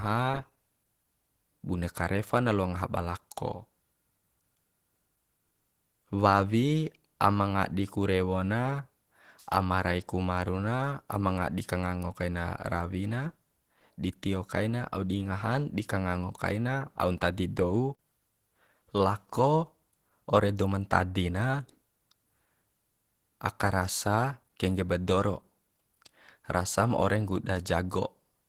ngaha bune karefa na loa ngaha ba lako wawi ama ngadi ku rewo na ama rai ku maru na ama ngadi ka ngango kai na rawi na di tio kaina au di ngahan di kangango kai na au ntadi dou lako ore dou ma ntadi na aka rasa kengge ba doro rasam ore ngguda jago